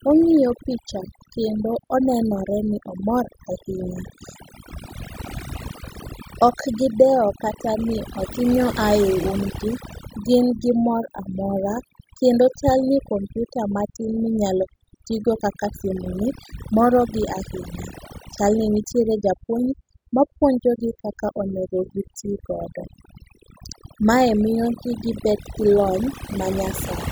ong'iyo picha kendo onenore ni omor ahinya. Ok gidewo kata ni othinyo a e umgi, gin gi mor amora kendo chal ni kompiuta matin minyalo tigo kaka simu moro gi ahinya. Chalo ni nitiere japuonj ma puonjogi kaka onego giti godo. Mae miyogi gibet gilony manyasani.